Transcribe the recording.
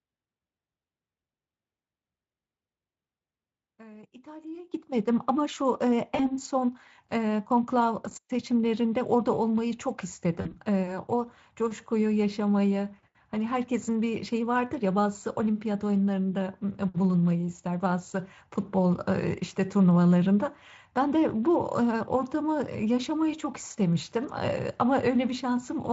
Ee, İtalya'ya gitmedim ama şu e, son e, konklav seçimlerinde orada olmayı çok istedim. E, o coşkuyu yaşamayı, hani herkesin bir şeyi vardır ya bazısı olimpiyat oyunlarında m, bulunmayı ister, bazısı futbol e, işte turnuvalarında. Ben de bu e, ortamı yaşamayı çok istemiştim E, ama öyle bir şansım